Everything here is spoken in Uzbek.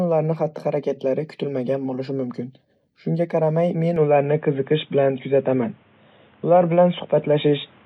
ularning xatti-harakatlari kutilmagan bo'lishi mumkin. Shunga qaramay, men ularni qiziqish bilan kuzataman. Ular bilan suhbatlashish,